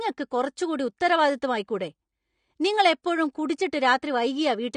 നിങ്ങക്ക് കുറച്ചുകൂടി ഉത്തരാവാദിത്വം ആയിക്കൂടെ ? നിങ്ങൾ എപ്പോഴും കുടിച്ചിട്ട് രാത്രി വൈകിയാ